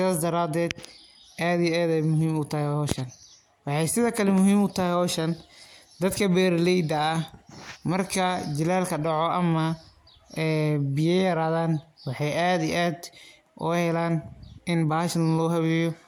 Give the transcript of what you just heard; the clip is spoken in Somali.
sidaa daraadeed aad iyo aad bee muhiim utahay howshan. Waxee sida kale muhiim utahay dadka beeraleyda ah marka jilaalka dhaco ama ee biya yaraadan waxee aad aad uga helaan in bahashan loo habeeyo